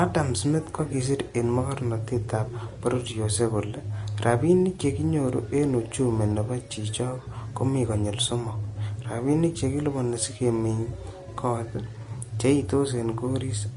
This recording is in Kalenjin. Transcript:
Adam smith kokisir en mogornotet ab bororiosiek kole "rabinik che kinyoru en uchumi nebo chichok komi konyil somok; rabinik che kiliponi sikemeny got, cheitos en goris